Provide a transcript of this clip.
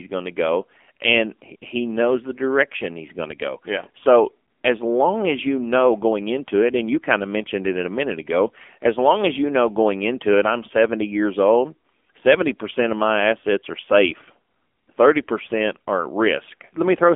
going to go, and he knows the direction he's going to go. Yeah. So as long as you know going into it, and you kind of mentioned it a minute ago, as long as you know going into it, I'm 70 years old, 70% of my assets are safe 30% are at risk. Let me throw